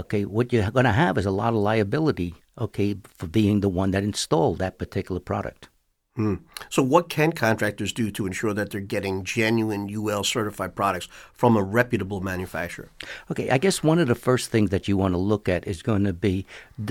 okay, what you're going to have is a lot of liability, okay, for being the one that installed that particular product. Hmm. So, what can contractors do to ensure that they're getting genuine UL certified products from a reputable manufacturer? Okay, I guess one of the first things that you want to look at is going to be